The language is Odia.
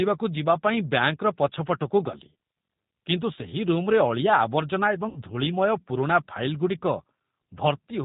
ଖୋଲିବାକୁ ଯିବା ପାଇଁ ବ୍ୟାଙ୍କର ପଛପଟକୁ ଗଲି, କିନ୍ତୁ ସେହି ରୁମ୍‌ରେ ଅଳିଆ ଆବର୍ଜନା ଏବଂ ଧୂଳିମୟ ପୁରୁଣା ଫାଇଲ୍‌ଗୁଡ଼ିକ ଭର୍ତ୍ତି